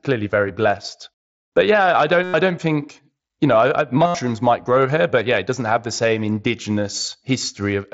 clearly very blessed. But yeah, I don't, I don't think, you know, I, I, mushrooms might grow here, but yeah, it doesn't have the same indigenous history of,